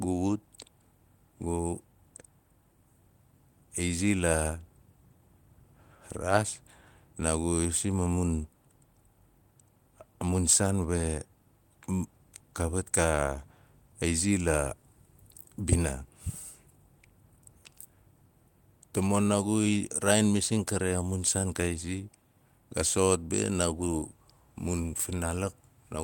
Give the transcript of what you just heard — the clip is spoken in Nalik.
naagu ut gu izi la raas naagun yusam amun, a mun saan we kawat ka izi la bina. Tamon naagu i raain masing kare a mun saan ka izi, ga soxot be naagu, a mun finaalik naagu